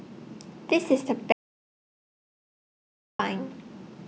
This IS The Best Find